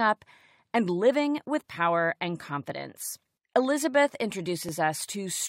up, and living with power and confidence. Elizabeth introduces us to